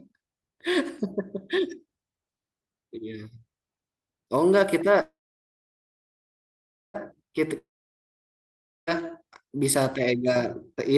Iya. Oh enggak, kita kita Bisa Tega, iya